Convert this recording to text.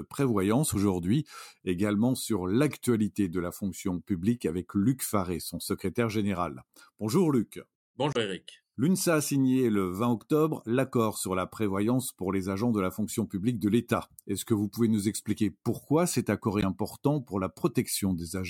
prévoyance aujourd'hui, également sur l'actualité de la fonction publique avec Luc Faré, son secrétaire général. Bonjour Luc. Bonjour Eric. L'UNSA a signé le 20 octobre l'accord sur la prévoyance pour les agents de la fonction publique de l'État. Est-ce que vous pouvez nous expliquer pourquoi cet accord important pour la protection des